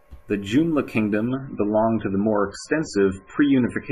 The Jumla Kingdom belonged to the more extensive pre-unification